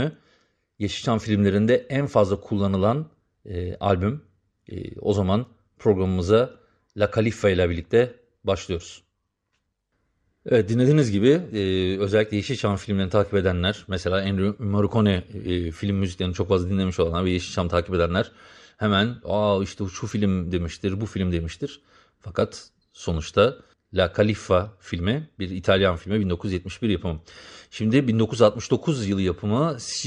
Yeşilçam filmlerinde en fazla kullanılan e, albüm. E, o zaman programımıza La Califa ile birlikte başlıyoruz. Evet dinlediğiniz gibi e, özellikle Yeşilçam filmlerini takip edenler mesela Ennio Morricone e, film müziklerini çok fazla dinlemiş olanlar ve Yeşilçam takip edenler hemen aa işte şu film demiştir bu film demiştir. Fakat sonuçta La Califa filmi bir İtalyan filmi 1971 yapımı. Şimdi 1969 yılı yapımı